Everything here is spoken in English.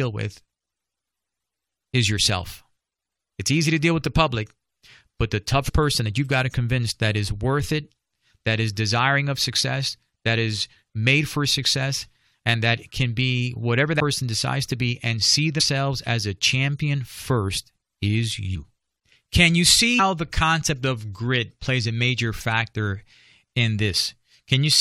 with is yourself. It's easy to deal with the public, but the toughest person that you've got to convince that is worth it, that is desiring of success, that is made for success and that can be whatever that person decides to be and see themselves as a champion first is you. Can you see how the concept of grit plays a major factor in this? Can you